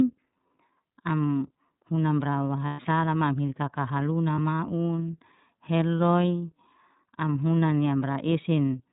am huna amra wahai salama hil kaka haluna maun heloy, am huna yamra esen,